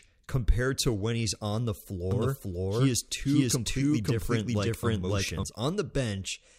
compared to when he's on the floor, he is two completely different like emotions. On the bench,